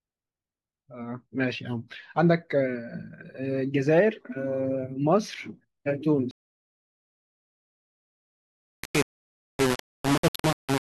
آه ماشي يا عم عندك آه آه، الجزائر آه مصر آه تونس أكيد طبعا أكيد يعني لو ما كانتش مصر مين